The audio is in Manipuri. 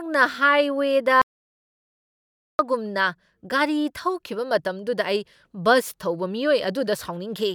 ꯍꯥꯏꯋꯦꯗ ꯑꯃꯒꯨꯝꯅ ꯒꯥꯔꯤ ꯊꯧꯈꯤꯕ ꯃꯇꯝꯗꯨꯗ ꯑꯩ ꯕꯁ ꯊꯧꯕ ꯃꯤꯑꯣꯏ ꯑꯗꯨꯗ ꯁꯥꯎꯅꯤꯡꯈꯤ꯫